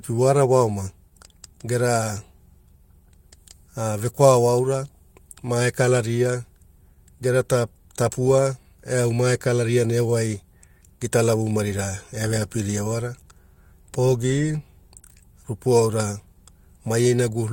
waoma. Gera vekwao aura mae kalaria, gera tapua e au mae kalaria ne e wai gita lavu marira e veapira wara. Pogi, rupu aura mae inagulu